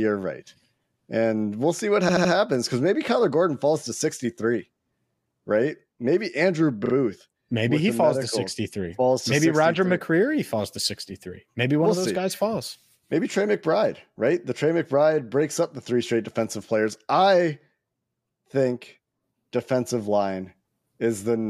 your right. And we'll see what happens because maybe Kyler Gordon falls to 63, right? Maybe Andrew Booth. Maybe he falls to 63. Falls to maybe 63. Roger McCreary falls to 63. Maybe one we'll of those see. guys falls. Maybe Trey McBride, right? The Trey McBride breaks up the three straight defensive players. I think defensive line is the